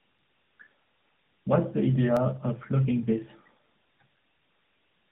What's the idea of locking this?